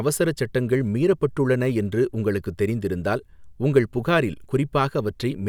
அவசரச் சட்டங்கள் மீறப்பட்டுள்ளன என்று உங்களுக்குத் தெரிந்திருந்தால், உங்கள் புகாரில் குறிப்பாக அவற்றை